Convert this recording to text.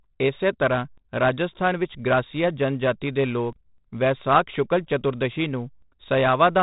ਇਸੇ ਤਰ੍ਹਾਂ ਰਾਜਸਥਾਨ ਵਿੱਚ ਗ੍ਰਾਸੀਆ ਜਨਜਾਤੀ ਦੇ ਲੋਕ ਵੈਸਾਖ ਸ਼ੁਕਲ ਚਤੁਰਦਸ਼ੀ ਨੂੰ ਸਯਾਵਾ ਦਾ